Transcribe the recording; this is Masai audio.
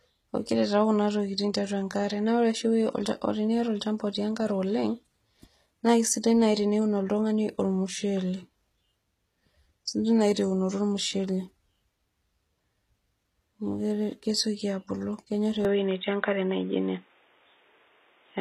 ogira aitayu kuna tokitin tiatua enkare naa ore oshi teniata olchamba otii enkare oleng naa keisidai naaji teniun oltung'ani ormushele keisidai naaji teunoto ormushele amu kesioki abulu amu kenyor ewueji natii enkare naijio ina